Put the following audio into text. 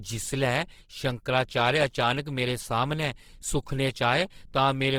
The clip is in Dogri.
जिसलै शंकराचार्य अचानक मेरे सामनै सुखने च आए तां मेरे